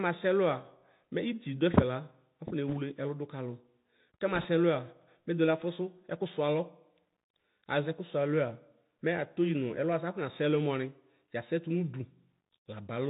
kɛmasɛ ɛlʋa mɛ itidʋɛfɛ la la afɔ newle ɛlʋ dʋ kalʋ kɛmasɛ ɛlʋa mɛdola fʋsʋ ɛkʋ sʋalɔ azɛ ɛkʋ sʋalɔɛ mɛ atodzi nʋ ɛlʋasɛ afɔnasɛ ɛlʋɛ mʋani yasɛ tʋnʋ ʋdʋ laba